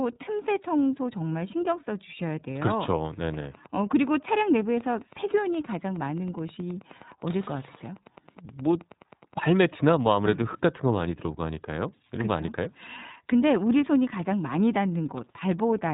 틈새 청소 정말 신경 써 주셔야 돼요. 그렇죠. 네네. 어, 그리고 차량 내부에서 세균이 가장 많은 곳이 어딜 것 같으세요? 뭐 발매트나 뭐 아무래도 음. 흙 같은 거 많이 들어오고 하니까요. 이런 그쵸? 거 아닐까요? 근데 우리 손이 가장 많이 닿는 곳, 발보다도